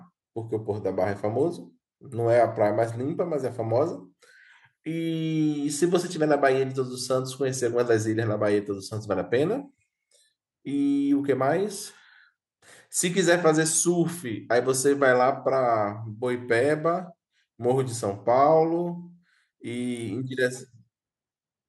porque o Porto da Barra é famoso. Não é a praia mais limpa, mas é famosa. E se você estiver na Baía de Todos os Santos, conhecer alguma das ilhas na Baía de Todos os Santos vale a pena. E o que mais? Se quiser fazer surf, aí você vai lá para Boipeba, Morro de São Paulo e em direção.